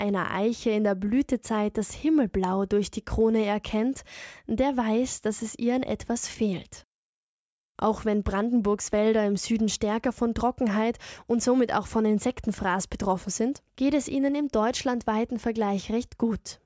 einer Eiche in der Blütezeit das Himmelblau durch die Krone erkennt, der weiß, dass es ihr an etwas fehlt. Auch wenn Brandenburgs Wälder im Süden stärker von Trockenheit und somit auch von Insektenfraß betroffen sind, geht es ihnen im deutschlandweiten Vergleich recht gut.